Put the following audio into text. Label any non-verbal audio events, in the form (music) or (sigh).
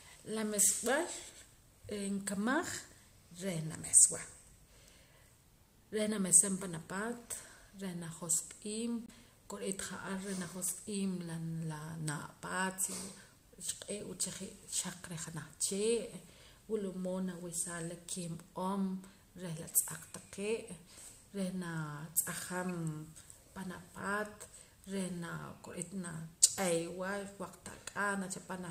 La mesb'al ee nkamaj reh nameswa reh namesam pan apaat reh najosq'iib' kore'eet ja'ar reh najosq'iim la naa' apaat (noise) si xq'eewa cha je' xaq reh janaj chee' wulmood nawesaam la' keem om reh la tz'aq taqee' reh naa natz'ajam pan apaat reh naa kore'eet nach'eywa waq ta ak'aa nachapam naj